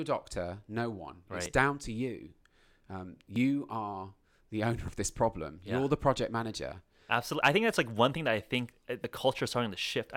doctor no one right. it's down to you um, you are the owner of this problem yeah. you're the project manager Absolutely. I think that's like one thing that I think uh, the culture is starting to shift.